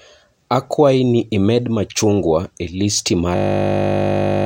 Akwayi ni imed machungwa e listi mar